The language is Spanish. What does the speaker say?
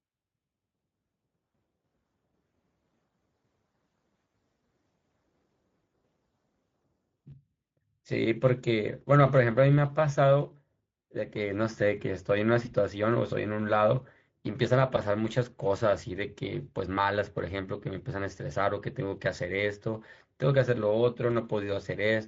Sí, porque, bueno, por ejemplo, a mí me ha pasado de que, no sé, que estoy en una situación o estoy en un lado y empiezan a pasar muchas cosas así de que, pues malas, por ejemplo, que me empiezan a estresar o que tengo que hacer esto, tengo que hacer lo otro, no he podido hacer esto,